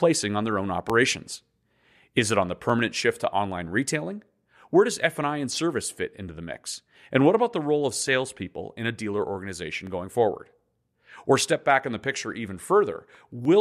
placing on their own operations. Is it on the permanent shift to online retailing? Where does F&I and service fit into the mix? And what about the role of salespeople in a dealer organization going forward? Or step back in the picture even further, will